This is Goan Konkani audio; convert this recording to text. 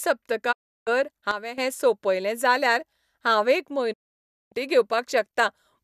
सप्तकाभितर हांवें हें सोंपयलें जाल्यार हांव एक म्हयनोभर सुटी घेवपाक शकतां